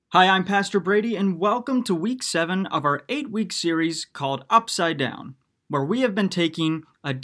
Hi, I'm Pastor Brady, and welcome to week seven of our eight week series called Upside Down, where we have been taking a